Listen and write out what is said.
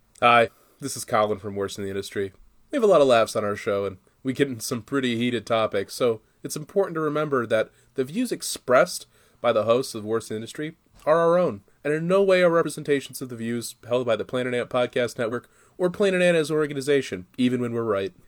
Hi, this is Colin from Worst in the Industry. We have a lot of laughs on our show, and we get into some pretty heated topics, so it's important to remember that the views expressed by the hosts of Worst in the Industry are our own, and in no way are representations of the views held by the Planet Ant Podcast Network or Planet Ant as an organization, even when we're right.